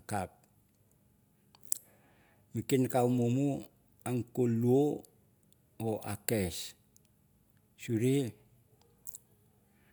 or kas suri